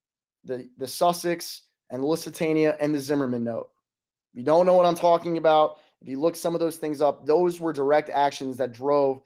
the, the Sussex and the Lusitania and the Zimmerman Note. If you don't know what I'm talking about, if you look some of those things up, those were direct actions that drove